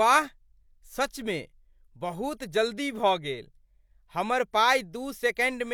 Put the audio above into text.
वाह, सचमे बहुत जल्दी भऽ गेल। हमर पाइ दू सेकण्डमे